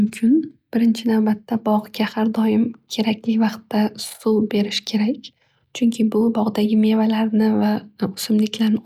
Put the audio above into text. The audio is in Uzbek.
mumkin. Birinchi navbatda bog'ga har doim kerakli vaqtda suv berish kerak chunki bu bog'dagi mevalarni va o'simliklarni